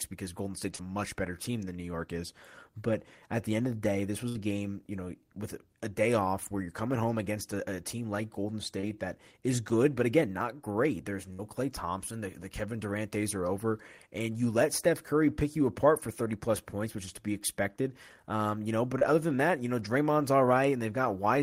because Golden State's a much better team than New York is. But at the end of the day, this was a game, you know, with a, a day off where you're coming home against a, a, team like Golden State that is good, but again, not great. There's no Klay Thompson. The, the Kevin Durant days are over. And you let Steph Curry pick you apart for 30 plus points, which is to be expected. Um, you know, but other than that, you know, Draymond's all right, and they've got Wiseman